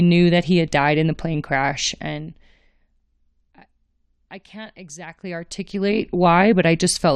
knew that he had died in the plane crash. And, I can't exactly articulate why, but I just felt